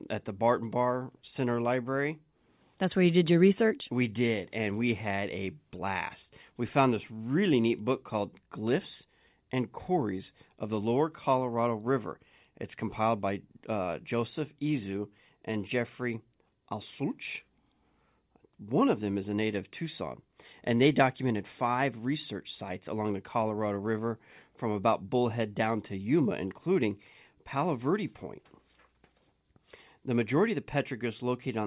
at the Burton Barr Central Library. That's where you did your research? We did, and we had a blast. We found this really neat book called Glyphs and Quarries of the Lower Colorado River. It's compiled by uh, Joseph Izu and Jeffrey Alsuch. One of them is a native Tucson, and they documented five research sites along the Colorado River from about Bullhead down to Yuma, including Palo Verde Point. The majority of the petroglyphs located on